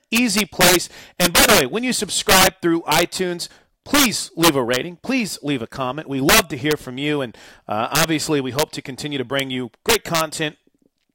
easy place. And by the way, when you subscribe through iTunes – please leave a rating. Please leave a comment. We love to hear from you. And uh, obviously, we hope to continue to bring you great content,